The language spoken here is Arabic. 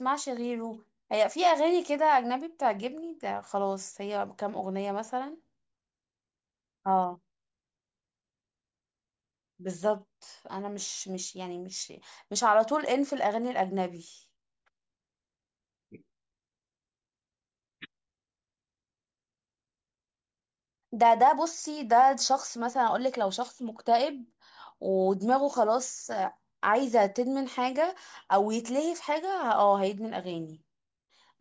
بسمعش غيره هي في أغاني كده أجنبي بتعجبني ده خلاص هي كام أغنية مثلا اه بالظبط أنا مش مش يعني مش مش على طول إن في الأغاني الأجنبي ده ده بصي ده شخص مثلا اقول لك لو شخص مكتئب ودماغه خلاص عايزة تدمن حاجة او يتلهي في حاجة اه هيدمن اغاني